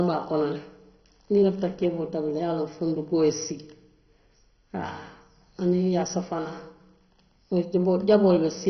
kono le, niŋ i lafita i lafita ceeboo tabi la, i ye a batu suntukuŋo ye sii haa aniŋ yaasa fanaŋ jaboo le be